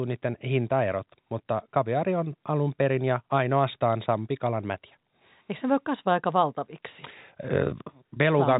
niiden hintaerot. Mutta kaviaari on alun perin ja ainoastaan sampikalan mätiä. Eikö se voi kasvaa aika valtaviksi? Äh, beluga,